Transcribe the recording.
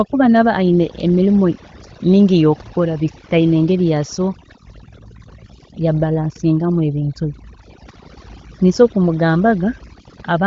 akuba naaba ayine emirimo nyingi eyokukora, asobola kumugambaga abanze